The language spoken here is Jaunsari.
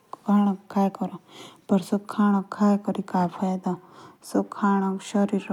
के खाओ। या सजे खड़क खाई करी का फायदा जो शरीर